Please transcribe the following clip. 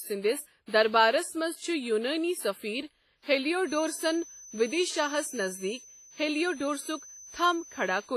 سنٛدِس دربارَس منٛز چھُ یونٲنی سٔفیٖر ہیلیوڈورسَن ودیشا ہَس نزدیٖک ہیلیوڈورسُک تھَم کھڑا